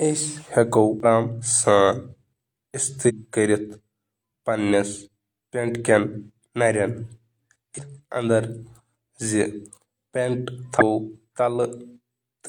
Pant خٲطرٕ، ہیٚکِو تُہۍ ہیٚکِو کٔرِتھ۔ پَنُن شِشتٕر کٔرِو تَیار: پینٛٹ کٔرِو فولڈ: اَکھ زنٛگہٕ کٔرِو شِشتٕر: